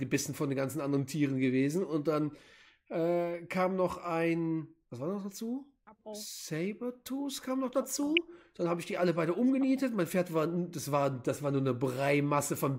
angebissen von den ganzen anderen Tieren gewesen. Und dann äh, kam noch ein, was war noch dazu? Sabertooth kam noch dazu. Dann habe ich die alle beide umgenietet. Mein Pferd war, das war, das war nur eine Breimasse von